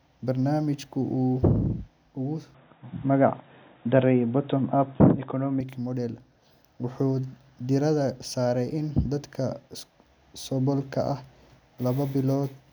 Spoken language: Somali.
Barnaamijka uu ugu magac daray Bottom-Up Economic Model wuxuu diiradda saaraya in dadka saboolka ah laga bilaabo